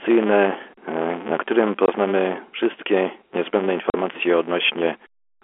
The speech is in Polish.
informacyjne, e, na którym poznamy wszystkie niezbędne informacje odnośnie